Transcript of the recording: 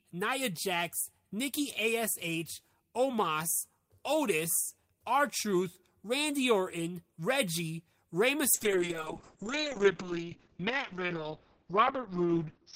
Nia Jax, Nikki ASH, Omos, Otis, R Truth, Randy Orton, Reggie, Rey Mysterio, Rhea Ripley, Matt Riddle, Robert Roode,